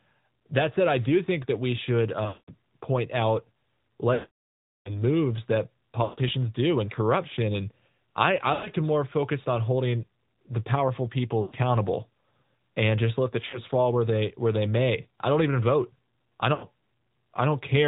That said, I do think that we should um, point out moves that politicians do and corruption. And I, I like to more focus on holding the powerful people accountable and just let the chips fall where they where they may. I don't even vote. I don't I don't care